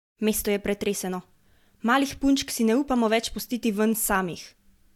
Mesto je pretreseno: "Malih punčk si ne upamo več pustiti ven samih.